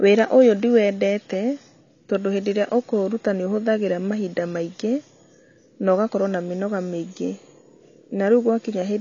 Wĩra ũyũ ndiwendete, tondũ hĩndĩ ĩrĩa ũkũũruta nĩũhũthagĩra mahinda maingĩ nogakorwo na mĩnoga mĩingĩ. Na rĩu gwakinya hĩndĩ